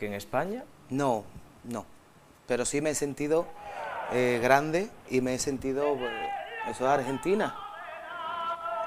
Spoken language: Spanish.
que en España? No, no. Pero sí me he sentido eh, grande y me he sentido... Pues, eso es Argentina.